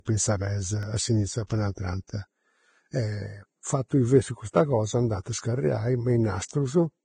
a sa pesa, a s'iniziu apena intranta. Fatu chi fessit custa cosa andant a scarigai me in nastrus